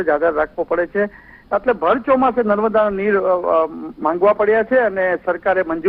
જ આધાર રાખવો પડે છે એટલે ભર ચોમાસે નર્મદાના નીર માંગવા પડ્યા છે અને સરકારે મંજૂર